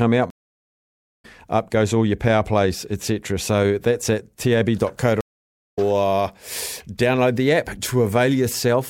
come out, up goes all your power plays, etc. So that's at tab.co.nz or download the app to avail yourself